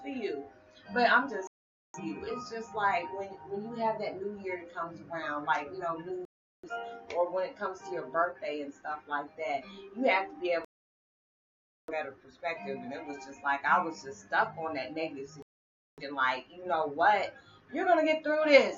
for you. But I'm just you, it's just like when when you have that new year that comes around, like you know, New or when it comes to your birthday and stuff like that, you have to be able better perspective. And it was just like I was just stuck on that negative situation. Like, you know what? You're gonna get through this.